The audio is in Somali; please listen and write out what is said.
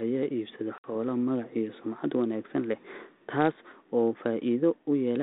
ayaa iibsada xoolo magac iyo sumcad wanaagsan leh, taas oo faa�iido u